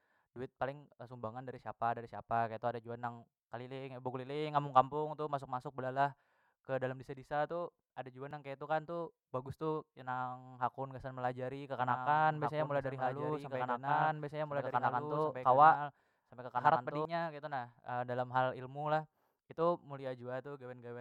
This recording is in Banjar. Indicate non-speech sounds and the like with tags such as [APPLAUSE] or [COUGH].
duit paling sumbangan dari siapa- dari siapa ketu ada jua nang keliling bekeliling kampung- kampung tu masuk- masuk belalah ke dalam desa- desa tu ada jua nang kaitu kan tu bagus tu inang hakun gasan melajari kekanakan biasanya dimulai dari halus sampai ganal sampai kekanakan tu kawa harat pada inya ketu na [HESITATION] dalam hal ilmu lah itu mulia jua tu gawian- gawian